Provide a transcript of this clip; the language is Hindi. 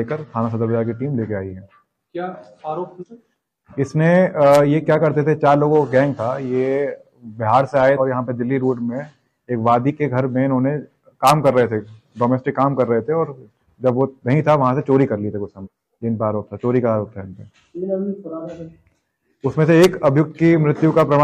लेकर थाना सदर बाजार की टीम लेके आई है क्या आरोप इसने ये क्या करते थे चार लोगों का गैंग था ये बिहार से आए और यहाँ पे दिल्ली रोड में एक वादी के घर में इन्होंने काम कर रहे थे डोमेस्टिक काम कर रहे थे और जब वो नहीं था वहां से चोरी कर लिए थे कुछ सामान जिन पर आरोप था चोरी का आरोप था इन पर उसमें से एक अभियुक्त की मृत्यु का प्रमाण